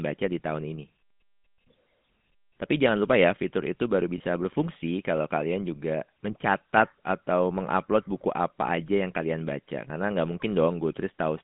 baca di tahun ini. Tapi jangan lupa ya, fitur itu baru bisa berfungsi kalau kalian juga mencatat atau mengupload buku apa aja yang kalian baca. Karena nggak mungkin dong Goodreads tahu